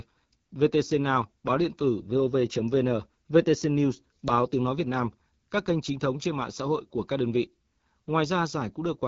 VTC Now, báo điện tử vov.vn, VTC News, báo Tiếng Nói Việt Nam, các kênh chính thống trên mạng xã hội của các đơn vị. Ngoài ra, giải cũng được